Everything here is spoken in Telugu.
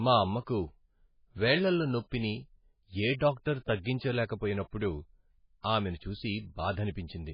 మా అమ్మకు వేళ్ళలో నొప్పిని ఏ డాక్టర్ తగ్గించలేకపోయినప్పుడు ఆమెను చూసి బాధనిపించింది.